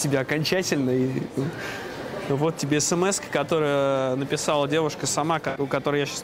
тебя окончательно. И, вот тебе смс, которую написала девушка сама, у которой я сейчас